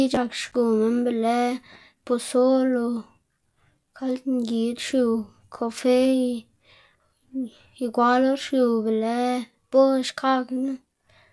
c̲h̲ak xgu minn be lë posol o kald ngid xiu kofe y igwal or xiu be lë boda xkakgana.